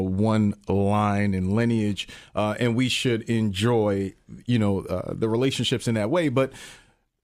one line and lineage, uh, and we should enjoy, you know, uh, the relationships in that way. But